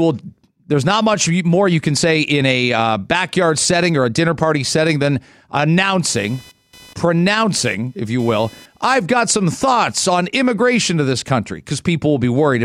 will. There's not much more you can say in a uh, backyard setting or a dinner party setting than announcing, pronouncing, if you will, I've got some thoughts on immigration to this country because people will be worried